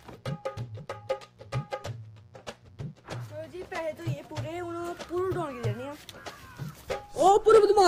तो है